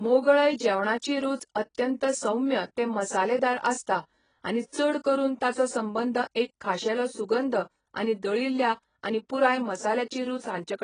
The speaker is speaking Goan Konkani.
मोगळय जेवणाची रुच अत्यंत सौम्य ते मसालेदार आसता, आनी चड करून ताचो संबंद एक खाशेलो सुगंध आनी दळिल्ल्या आनी पुराय मसाल्याची रुच हांचेकडेन